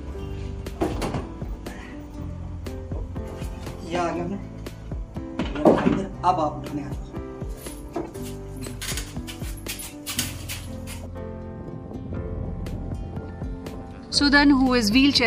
Sudan, who is wheelchair